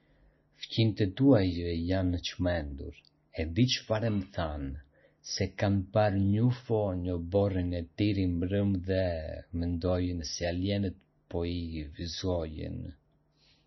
Fqinjtë tuaj janë të çmendur! E di çfarë më thanë? Se kanë parë një UFO në oborrin e tyre mbrëmë dhe mendojnë se alienët po i vëzhgojnë.